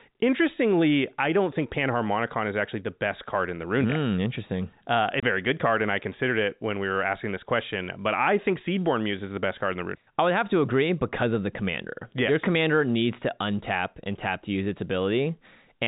interestingly, I don't think Panharmonicon is actually the best card in the Roon deck. Mm, interesting. Uh, it's very good card, and I considered it when we were asking this question. But I think Seedborn Muse is the best card in the Roon I would have to agree because of the commander. Yes. Your commander needs to untap and tap to use its ability.